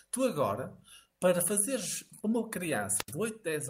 tu agora, para fazeres uma criança de 8, 10